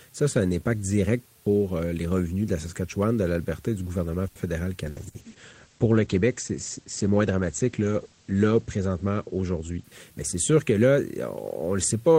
ça, c'est un impact direct pour les revenus de la Saskatchewan, de l'Alberta et du gouvernement fédéral canadien. Pour le Québec, c'est moins dramatique, là là, présentement, aujourd'hui. Mais c'est sûr que là, on ne sait pas